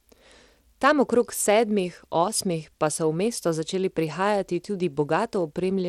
Tam okrog sedmih, osmih pa so v mesto začeli prihajati tudi bogato opremljeni